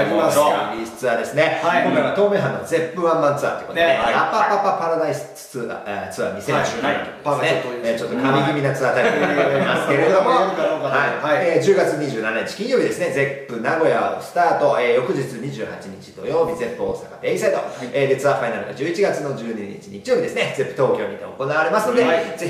ものリリースツアーですね、はい、今回は東名阪の ZEP ワンマンツアーということで、ねラパパパパラダイスツアーツアー2017というですね、ちょっと神気味なツアータイプになりますけれども、10月27日金曜日ですねゼップ名古屋をスタート、えー、翌日28日土曜日 ZEP 大阪ベイサイト、はえでツアーファイナルが11月の12日日曜日ですねゼップ東京にて行われますので、ぜ